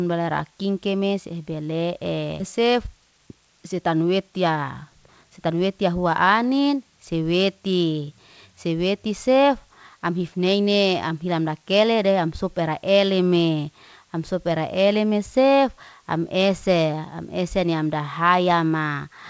balara kingkeme sehebele e. Sebelesef setan wetia, setan wetia hua anin seweti. Seweti sef amhif neine, amhilan dakele de amsokpere elime. Amsokpere elime sef, am ese. Am ese ne am dahaya ma.